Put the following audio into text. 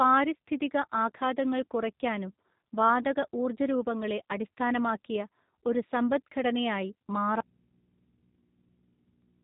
പാരിസ്ഥിതിക ആഘാതങ്ങൾ കുറയ്ക്കാനും, വാതക ഊർജരൂപങ്ങളെ അടിസ്ഥാനമാക്കിയ ഒരു സമ്പത്ഘടനയായി മാറാനും